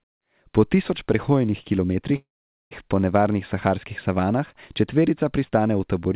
Po tisoč prehojenih kilometrih po nevarnih saharskih savanah četverica pristane v